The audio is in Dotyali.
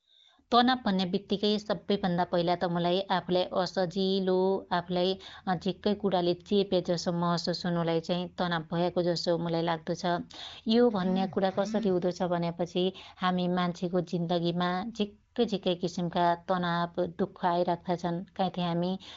तनाब भन्या बित्तीकै सब्बै भन्दा पइला त मुलाई आफुलाई असजिलो आफुलाई झिक्कै कुणाले च्प्याजसो महशुस हुनुलाई चाइ तनाब भयाको जसो यो भन्या कुणा कसरी हुदो छ भन्या पछि हामि मान्छेको जिन्दगिमा झिक्कै झीक्कै किसिमका तनाब दुख आईराख्ता छन् । काईथि हामि